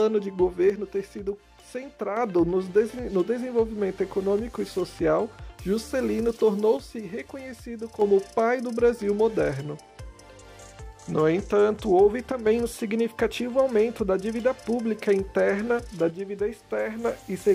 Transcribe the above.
de governo ter sido centrado no desenvolvimento econômico e social, Juscelino tornou-se reconhecido como o pai do Brasil moderno. No entanto, houve também um significativo aumento da dívida pública interna, da dívida externa e,